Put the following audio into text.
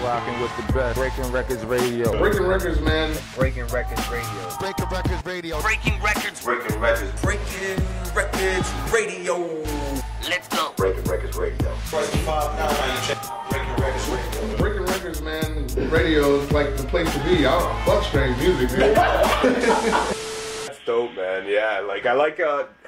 rocking with the best. Breaking Wreckords Radio. Breaking Wreckords, man. Breaking Wreckords Radio. Breaking Wreckords Radio. Breaking Wreckords. Breaking Wreckords. Breaking Wreckords Radio. Let's go. Breaking Wreckords Radio. Royce 5 9 Breaking Wreckords Radio records, man, radio is like the place to be. I don't fuck strange music, man. That's dope, man. Yeah, like I like. Uh,